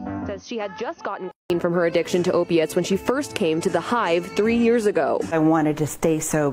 says she had just gotten clean from her addiction to opiates when she first came to the Hive three years ago. I wanted to stay sober.